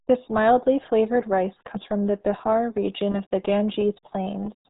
This mildly flavoured rice comes from the Bihar region of the Ganges plains.